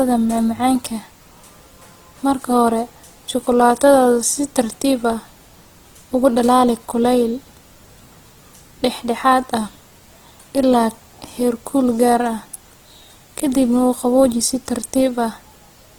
macamacanka, marka hore chukulatada si tartiib ah ukulele kuleel heer kul